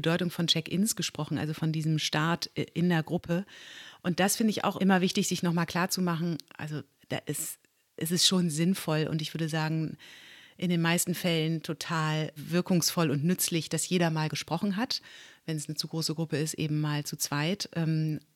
Bedeutung von Check-ins gesprochen, also von diesem Start äh, in der Gruppe. Und das finde ich auch immer wichtig, sich nochmal klarzumachen. Also da ist, es schon sinnvoll und ich würde sagen, in den meisten Fällen total wirkungsvoll und nützlich, dass jeder mal gesprochen hat, wenn es eine zu große Gruppe ist, eben mal zu zweit. Ähm,